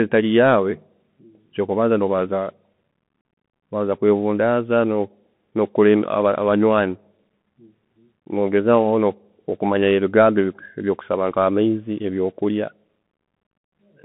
etari yaawe, ekyokubaza nobanza kwebundaza nokukora abanywaani. Nogezaaho muno kumanya ebigambo ebyokusaba nka’amaizi, ebyokurya,